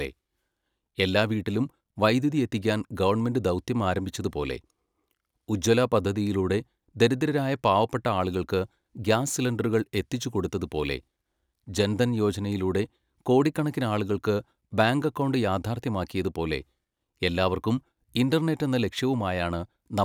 എല്ലാ വീട്ടിലും വൈദ്യുതി എത്തിക്കാൻ ഗവണ്മെന്റ് ദൗത്യം ആരംഭിച്ചതുപോലെ, ഉജ്ജ്വല പദ്ധതിയിലൂടെ ദരിദ്രരായ പാവപ്പെട്ട ആളുകൾക്ക് ഗ്യാസ് സിലിണ്ടറുകൾ എത്തിച്ചുകൊടുത്തതുപോലെ, ജന്ധൻ യോജനയിലൂടെ കോടിക്കണക്കിന് ആളുകൾക്ക് ബാങ്ക് അക്കൗണ്ട് യാഥാർഥ്യമാക്കിയതുപോലെ, എല്ലാവർക്കും ഇന്റർനെറ്റ് എന്ന ലക്ഷ്യവുമായാണ്